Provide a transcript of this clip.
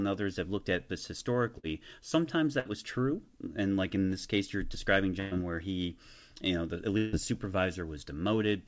and others have looked at this historically, sometimes that was true. And like in this case you're describing, John, where he you know, the, at least the supervisor was demoted,